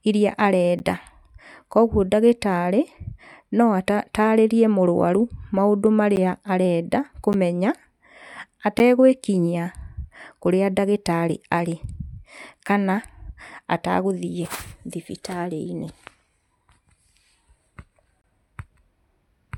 iria arenda. Koguo ndagĩtarĩ no atarĩrie mũrwaru maũndũ marĩa arenda kũmenya, ategwĩkinyia kũrĩa ndagĩtarĩ arĩ kana atagũthiĩ thibitarĩ-inĩ.